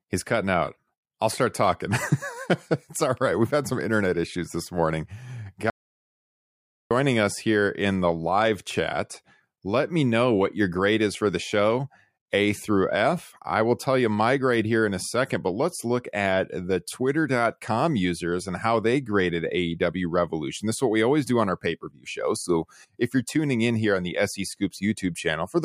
He's cutting out. I'll start talking. it's all right. We've had some internet issues this morning, joining us here in the live chat, let me know what your grade is for the show a through F. I will tell you my grade here in a second, but let's look at the twitter.com users and how they graded AEW Revolution. This is what we always do on our pay per view show. So if you're tuning in here on the SE Scoops YouTube channel for the